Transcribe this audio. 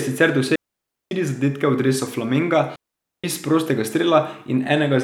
sicer dosegel štiri zadetke v dresu Flamenga, s prostega strela in enega